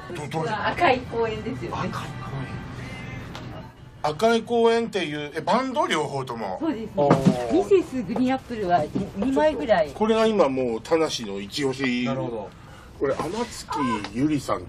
はい赤い公園ですよね赤い公園赤い公園っていうえバンド両方ともそうですねミスグリーンアップルは2枚ぐらいこれが今もう田無の一押しなるほどこれ天月ゆりさんっ